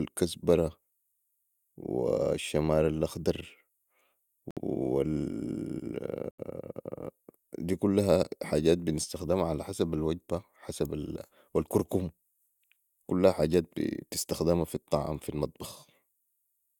والكزبره والشمار الأخضر وال دي كلها حاجات بنستخدما علي حسب الوجبه والكركم كلها حجات بنستخدما في الطعام في المطبخ